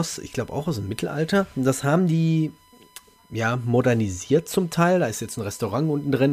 ich glaube auch aus dem Mittelalter. Und das haben die ja, modernisiert zum Teil. Da ist jetzt ein Restaurant unten drin